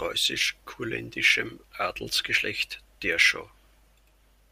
preußisch-kurländischem Adelsgeschlecht Derschau.